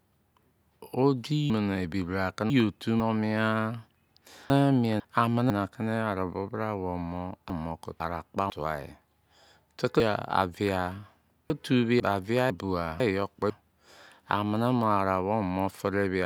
wo di yi otu mini ebi bra akiniwo riierngha amini mien ni akini ari bobra awou